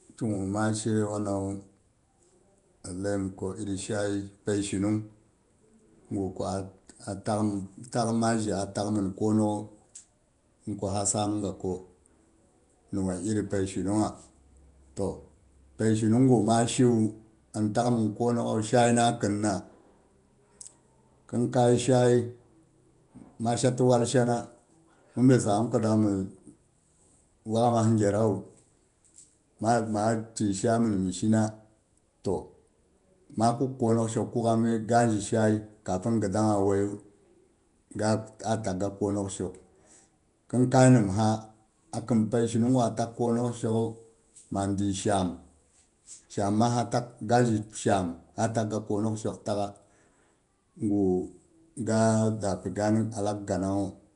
guh ma she wanawu ti laiyim ko iri shay, paishinung guh ku a t- takhmin ma ji a takhmin konokhu mhi ko ha samgah ko ni wan iri paishinung ha. To pai shinung ma shiwu an takh min konokha wu shay na khinna, khinkai shay ma sha ti wa shana mhin bai sammang ku dang mi wakmas gyat dawu ma man tuwi shay mhn mhi shin to ma kuk konok shok kukha mhi shay kafi ghi da'angha a waiyu ga a takh ga konok shok kukha mhi shay kafi ghi da'angha a waiyu ga a takh ga konok shokh, khin kai nimsa a khin pai shinung gwa kab a takh konok shok ha, ma duwi shaan shaam ma ha takh, ga ji shaam a takh koni shok takha guh ga a da pig ga'an a lakh garang hu